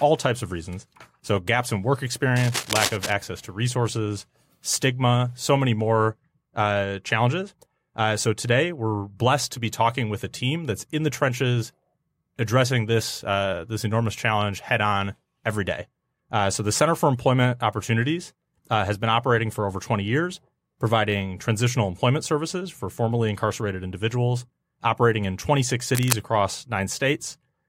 all types of reasons. So, gaps in work experience, lack of access to resources, stigma, so many more uh, challenges. Uh, so, today we're blessed to be talking with a team that's in the trenches addressing this, uh, this enormous challenge head on every day. Uh, so, the Center for Employment Opportunities has been operating for over 20 years, providing transitional employment services for formerly incarcerated individuals operating in 26 cities across nine states,